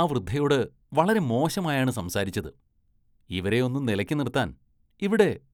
വൃദ്ധയോട് വളരെ മോശമായാണ് സംസാരിച്ചത്, ഇവരെയൊന്നും നിലയ്ക്ക് നിര്‍ത്താന്‍ ഇവിടെ